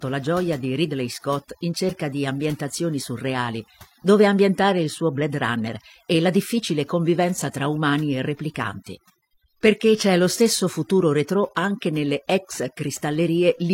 la gioia di Ridley Scott in cerca di ambientazioni surreali, dove ambientare il suo Blade Runner e la difficile convivenza tra umani e replicanti. Perché c'è lo stesso futuro retro anche nelle ex cristallerie